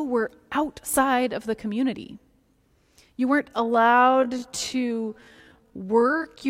were outside of the community. You weren't allowed to work.